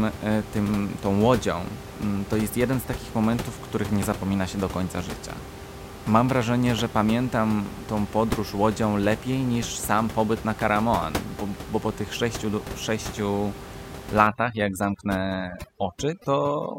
e, tym, tą łodzią mm, to jest jeden z takich momentów, których nie zapomina się do końca życia. Mam wrażenie, że pamiętam tą podróż łodzią lepiej niż sam pobyt na Karamoan, bo, bo po tych sześciu, sześciu latach, jak zamknę oczy, to,